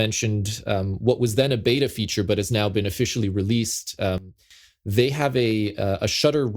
mentioned um, what was then a beta feature, but has now been officially released. Um, they have a, uh, a shutter